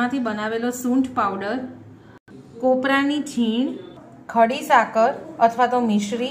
તેમાંથી બનાવેલો સૂંઠ પાવડર કોપરાની છીણ ખડી સાકર અથવા તો મિશ્રી